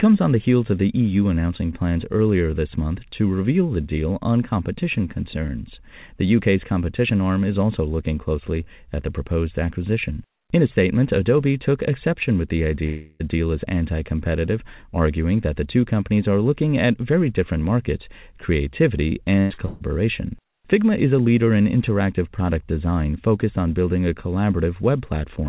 comes on the heels of the EU announcing plans earlier this month to reveal the deal on competition concerns. The UK's competition arm is also looking closely at the proposed acquisition. In a statement, Adobe took exception with the idea deal is anti competitive, arguing that the two companies are looking at very different markets creativity and collaboration. Figma is a leader in interactive product design focused on building a collaborative web platform.